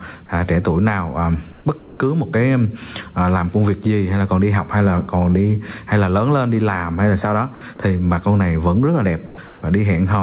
trẻ tuổi nào bất cứ một cái làm công việc gì hay là còn đi học hay là còn đi hay là lớn lên đi làm hay là sau đó thì mặt con này vẫn rất là đẹp và đi hẹn hò